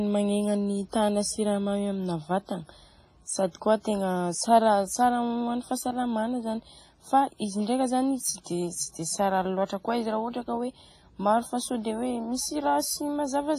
magnegna ny tahany siramamy amina vatagna, sady kôa tegna tsara tsara ho any fahasalamana zany. Fa izy ndreka zany tsy dia tsy dia tsara lôatra kôa izy raha ohatra ka hoe maro fa sô dia hoe misy raha tsy mazavazava